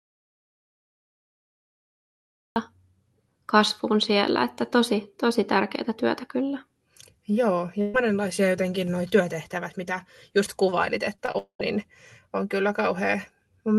kasvuun siellä, että tosi, tosi tärkeää työtä kyllä. Joo, ja monenlaisia jotenkin nuo työtehtävät, mitä just kuvailit, että niin on kyllä kauhean, mun